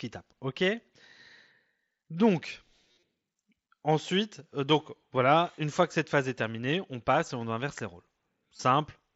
qui tape. OK Donc, Ensuite, euh, donc voilà, une fois que cette phase est terminée, on passe et on inverse les rôles. Simple,